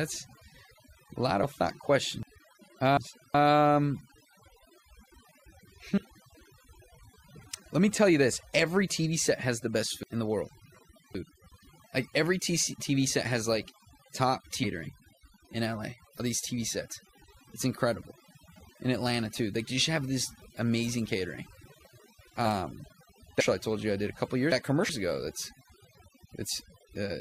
That's a lot of thought questions. Um, hmm. Let me tell you this: every TV set has the best food in the world. Like every TV set has like top tier catering in LA. All these TV sets, it's incredible. In Atlanta too, like you should have this amazing catering. Um, that commercial I told you I did a couple years ago. That's that's uh,